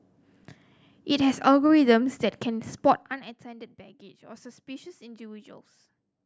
it has algorithms that can spot unattended baggage or suspicious individuals